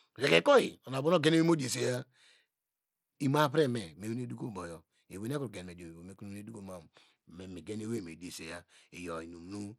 veke oyi ona bow nu ogen ewei mudreseya imo avreme mewene doko uboyo do ewei nu ekro yen me diom ivom mekro wena dokomamu meme gen ewei mediesaya iyor inunu